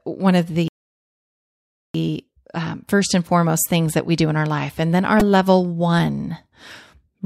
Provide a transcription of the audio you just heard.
one of the um, first and foremost things that we do in our life. And then our level one